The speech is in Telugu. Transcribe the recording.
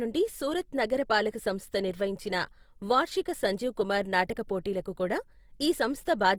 నుండి, సూరత్ నగర పాలక సంస్థ నిర్వహించిన వార్షిక సంజీవ్ కుమార్ నాటక పోటీలకు కూడా ఈ సంస్థ